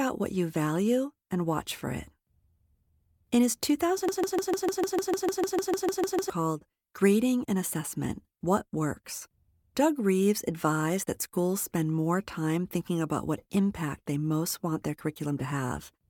out what you value and watch for it. In his 2013 called Grading and Assessment What Works, Doug Reeves advised that schools spend more time thinking about what impact they most want their curriculum to have.